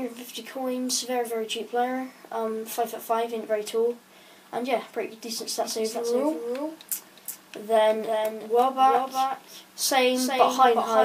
850 coins, very, very cheap player. Um, five foot five, ain't very tall. And yeah, pretty decent stats overall. Then back same but high and high,